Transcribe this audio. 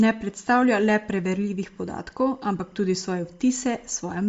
Ne predstavlja le preverljivih podatkov, ampak tudi svoje vtise, svoje